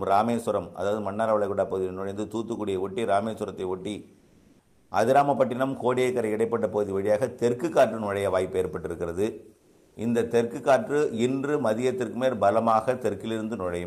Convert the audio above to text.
ராமேஸ்வரம் அதாவது மன்னார வளைகுடா பகுதியில் நுழைந்து தூத்துக்குடியை ஒட்டி ராமேஸ்வரத்தை ஒட்டி அதிராமப்பட்டினம் கோடியக்கரை இடைப்பட்ட பகுதி வழியாக தெற்கு காற்று நுழைய வாய்ப்பு ஏற்பட்டிருக்கிறது இந்த தெற்கு காற்று இன்று மதியத்திற்கு மேல் பலமாக தெற்கிலிருந்து நுழையும்